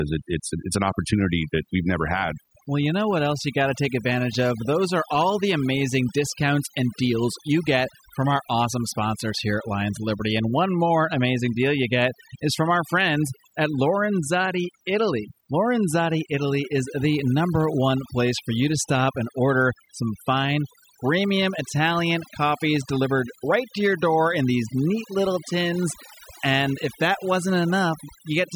it, it's it's an opportunity that we've never had well, you know what else you got to take advantage of? Those are all the amazing discounts and deals you get from our awesome sponsors here at Lions Liberty. And one more amazing deal you get is from our friends at Lorenzati Italy. Lorenzati Italy is the number one place for you to stop and order some fine premium Italian coffees delivered right to your door in these neat little tins. And if that wasn't enough, you get to